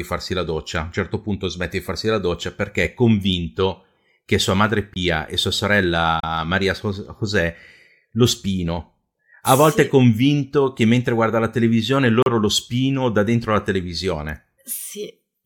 farsi la doccia. A un certo punto smette di farsi la doccia perché è convinto che sua madre Pia e sua sorella Maria José lo spino. A volte sì. è convinto che mentre guarda la televisione loro lo spino da dentro la televisione. Sì.